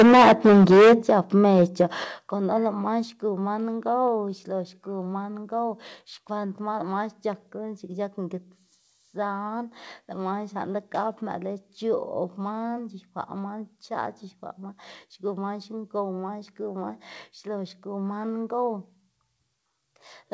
demëꞌdná ngid, c̲h̲ap mec̲h̲ c̲h̲ap konga or lëꞌ man xgu man ngow, xlox xgu man ngow xkwend man lëꞌ man c̲h̲akla x̱iꞌk c̲h̲ak ngid zan lëꞌ man xlaꞌnla gap mëꞌd lox c̲h̲oꞌb man, c̲h̲ixkwaꞌ man pchaꞌs c̲h̲ixkwaꞌ man xgu ma xingow man xgu man xlox xgu man ngow